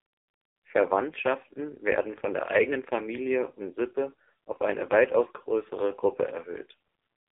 Verwandtschaften werden von der eigenen Familie und Sippe auf eine weitaus größere Gruppe erhöht.